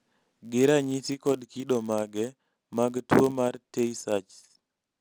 gin ranyisi kod kido mage mag tuwo mar tay sachs?